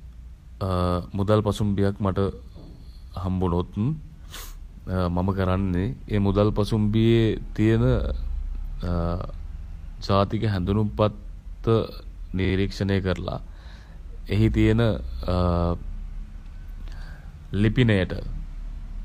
මුදල් පසුම්බියක් මට හම්බුණොත් මම කරන්නේ ඒ මුදල් පසුම්බියේ තියෙන සහතික හැඳුනුම්පත් නිරීක්ෂණය කරලා එහි තියෙන ලිපිනයට